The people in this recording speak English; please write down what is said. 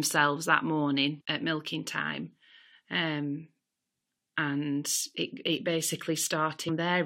themselves that morning at milking time. Um, and it, it basically started there